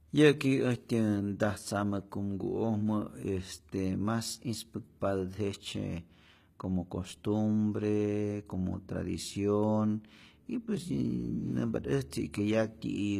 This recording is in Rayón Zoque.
Yä'ki äjtyä ntajtza'mä kumku'ojmä, este mas ispäkpatä't jejtzye como costumbre, como tradicion y pues nnn- nämpa't äjtzi ke yaktyi iyä'i